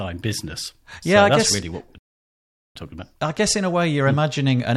business. Yeah, so I that's guess, really what we're talking about. I guess in a way, you're imagining an